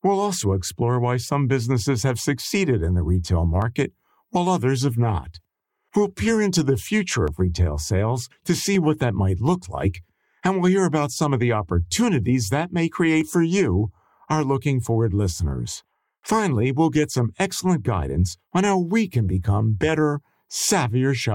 We'll also explore why some businesses have succeeded in the retail market while others have not. We'll peer into the future of retail sales to see what that might look like, and we'll hear about some of the opportunities that may create for you, our looking forward listeners. Finally, we'll get some excellent guidance on how we can become better, savvier